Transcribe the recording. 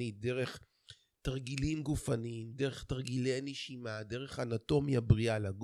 דרך תרגילים גופניים, דרך תרגילי נשימה, דרך אנטומיה בריאה